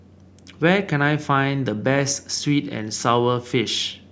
where can I find the best sweet and sour fish